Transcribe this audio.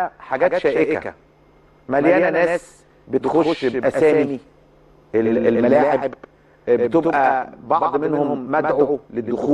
حاجات شائكه مليانه ناس بتخش باسامي الملاعب بتبقى بعض منهم مدعو للدخول